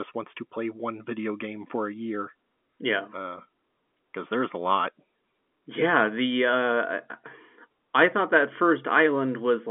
just wants to play one video game for a year. Yeah. Because uh, there's a lot. Yeah. The uh, I thought that first island was